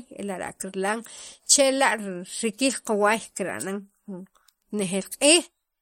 e lara' kirilan chela' rikil qawaay kira'nan renejeel q'iij